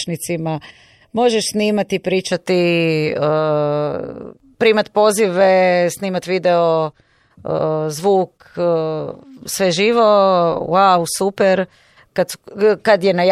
zvučnicima. Možeš snimati, pričati, uh, primat pozive, snimat video, E, zvuk, e, sve živo, wow, super. Kad, kad je